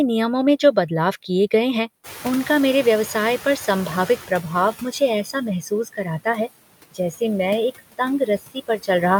नियमों में जो बदलाव किए गए हैं उनका मेरे व्यवसाय पर संभावित प्रभाव मुझे ऐसा महसूस कराता है जैसे मैं एक तंग रस्सी पर चल रहा